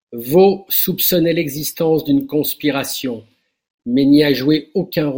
Vaux soupçonnait l'existence d'une conspiration, mais n'y a joué aucun